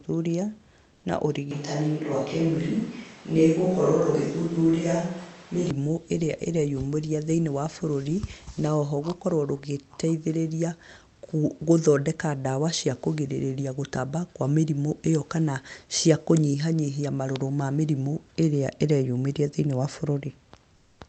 ũthuthuria na ũrigitani rwa KEMRI nĩ gũkorwo rũgĩthuthuria mĩrimu ĩrĩa ĩreyumĩria thĩ-inĩ wa bũrũri, na oho gũkorwo rũgĩteithĩrĩria gũthondeka ndawa cia kũgirĩrĩria gũtamba kwa mĩrimu ĩyo kana cia kũnyihanyihia marũrũ ma mĩrimũ ĩrĩa ĩreyumĩria thĩ-inĩ wa bũrũri.